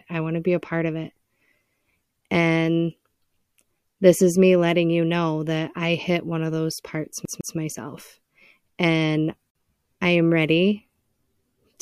I want to be a part of it. And this is me letting you know that I hit one of those parts myself. And I am ready